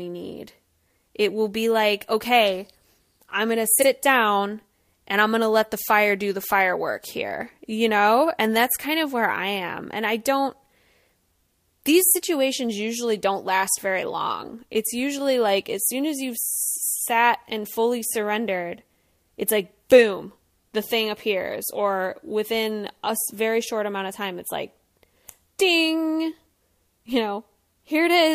we need. It will be like, okay, I'm going to sit down and I'm going to let the fire do the firework here, you know? And that's kind of where I am. And I don't these situations usually don't last very long. It's usually like as soon as you've sat and fully surrendered, it's like boom, the thing appears, or within a very short amount of time, it's like ding, you know, here it